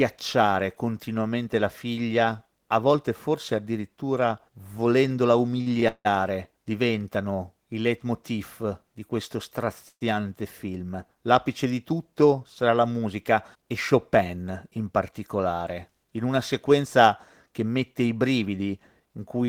schiacciare continuamente la figlia, a volte forse addirittura volendola umiliare, diventano i leitmotiv di questo straziante film. L'apice di tutto sarà la musica e Chopin in particolare in una sequenza che mette i brividi, in cui